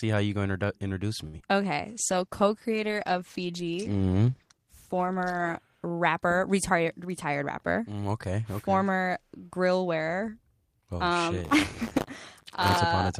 how you going to introduce me. Okay, so co creator of Fiji, mm-hmm. former rapper, retired retired rapper. Mm, okay, okay. Former grill wearer. Oh um, shit. Once uh, upon a uh,